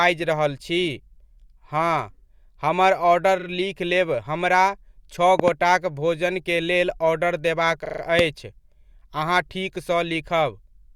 बाजि रहल छी? हाँ, हमर ऑर्डर लिख लेब, हमरा छओ गोटाक भोजनकेलेल आर्डर देबाक अछि, अहाँ ठीक सँ लिखब।